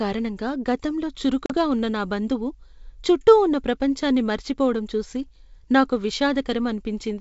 కారణంగా గతంలో చురుకుగా ఉన్న నా బంధువు చుట్టూ ఉన్న ప్రపంచాన్ని మరచిపోవడం చూసి నాకు విషాదకరం అనిపించింది.